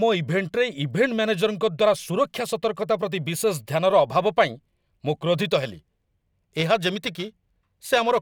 ଇଭେଣ୍ଟରେ ଇଭେଣ୍ଟ ମ୍ୟାନେଜରଙ୍କ ଦ୍ୱାରା ସୁରକ୍ଷା ସତର୍କତା ପ୍ରତି ବିଶେଷ ଧ୍ୟାନର ଅଭାବ ପାଇଁ ମୁଁ କ୍ରୋଧିତ ହେଲି। ଏହା ଯେମିତି କି ସେ ଆମର